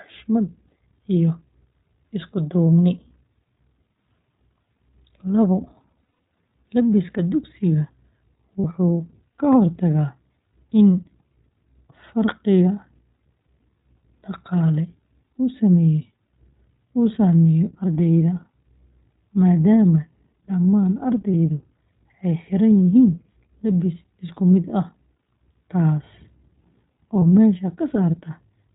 iyo isku-duubni. Labo, labiska dugsiga wuxuu ka hortagaa in farqiga dhaqaale uu saameeyo ardayda, maadaama dhammaan ardaydu xidhan yihiin labis isku mid ah, taas oo meesha ka saarta